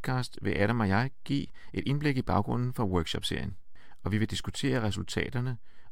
podcast vil Adam og jeg give et indblik i baggrunden for workshop-serien, og vi vil diskutere resultaterne